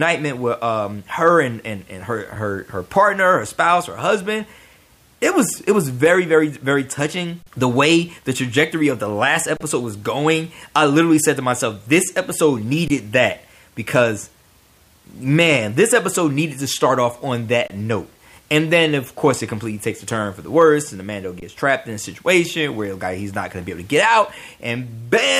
with um, her and, and, and her, her, her partner, her spouse, her husband. It was it was very very very touching the way the trajectory of the last episode was going. I literally said to myself, this episode needed that because man, this episode needed to start off on that note. And then, of course, it completely takes a turn for the worst, and the gets trapped in a situation where guy he's not going to be able to get out. And bam,